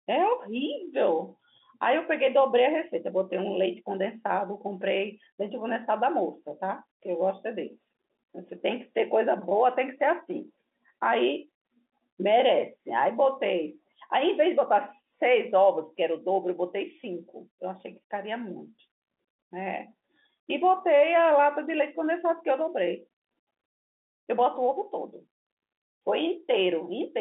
é horrível. Aí eu peguei, dobrei a receita, botei um leite condensado, comprei leite condensado da moça, tá? Que eu gosto é desse. Você tem que ser coisa boa, tem que ser assim. Aí merece. Aí botei. Aí em vez de botar seis ovos, que era o dobro, eu botei cinco. Eu achei que ficaria muito, né? E botei a lata de leite condensado que eu dobrei. Eu boto o ovo todo. Foi inteiro, inteiro.